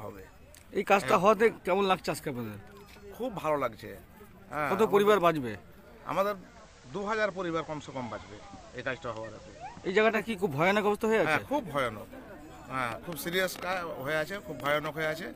হবে এই কাজটা হ্যাঁ। হওয়াতে কেমন লাগছে আজকে আমাদের খুব ভালো লাগছে হ্যাঁ কত পরিবার বাঁচবে আমাদের দু হাজার পরিবার কমসে কম বাঁচবে এই কাজটা হওয়ার এই জায়গাটা কি খুব ভয়ানক অবস্থা হয়ে হ্যাঁ, আছে খুব ভয়ানক হ্যাঁ খুব সিরিয়াস হয়ে আছে খুব ভয়ানক হয়ে আছে